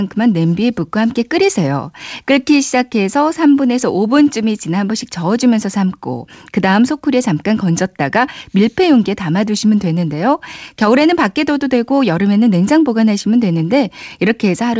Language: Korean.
만큼만 냄비에 붓고 함께 끓이세요. 끓기 시작해서 3분에서 5분쯤이 지나 한 번씩 저어주면서 삶고 그다음 소쿠리에 잠깐 건졌다가 밀폐 용기에 담아두시면 되는데요. 겨울에는 밖에 둬도 되고 여름에는 냉장 보관하시면 되는데 이렇게 해서 하루에